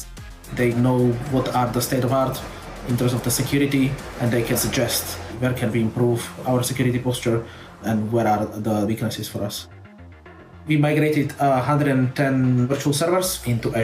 They know what are the state of art in terms of the security, and they can suggest where can we improve our security posture and where are the weaknesses for us. We migrated uh, 110 virtual servers into